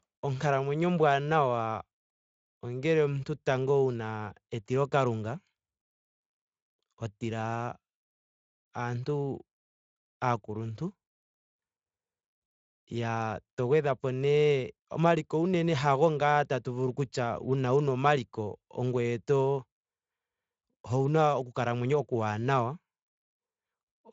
onkalamwenyo ombwaanawa ongele omuntu tango wuna etilo kalunga. ho tila aantu aakuluntu. yaa to gwedhapo nee. omaliko unene hago ngaa tatu vulu okutya uuna wuna omaliko ongweye to- ho owuna oku kalamwenyo okwaanawa.